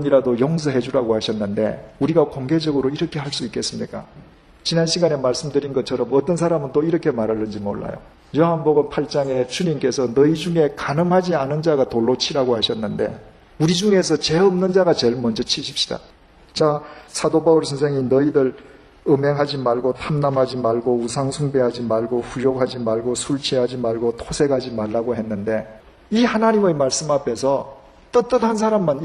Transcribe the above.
번이라도 용서해 주라고 하셨는데 우리가 공개적으로 이렇게 할 수 있겠습니까? 지난 시간에 말씀드린 것처럼 어떤 사람은 또 이렇게 말하는지 몰라요. 요한복음 8장에 주님께서 너희 중에 가늠하지 않은 자가 돌로 치라고 하셨는데 우리 중에서 죄 없는 자가 제일 먼저 치십시다. 자, 사도 바울 선생이 너희들 음행하지 말고 탐남하지 말고 우상 숭배하지 말고 후욕하지 말고 술 취하지 말고 토색하지 말라고 했는데 이 하나님의 말씀 앞에서 떳떳한 사람만 이